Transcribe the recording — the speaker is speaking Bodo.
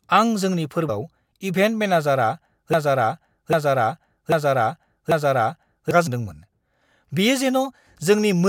आं जोंनि फोरबोआव इभेन्ट मेनेजारआ रागा जोंदोंमोन। बियो जेन' जोंनि